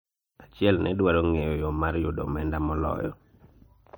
achiel ne dwaro ng'eyo yoo mar yudo omenda moloyo